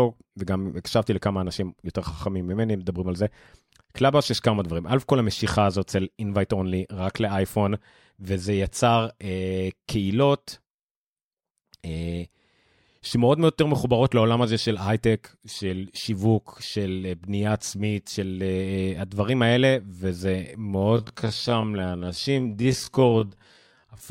לו, וגם הקשבתי לכמה אנשים יותר חכמים ממני מדברים על זה, קלאבהאוס יש כמה דברים. אלף כל המשיכה הזאת של invite only רק לאייפון, וזה יצר אה, קהילות. אה, שמאוד מאוד יותר מחוברות לעולם הזה של הייטק, של שיווק, של אה, בנייה עצמית, של אה, אה, הדברים האלה, וזה מאוד קשם לאנשים. דיסקורד,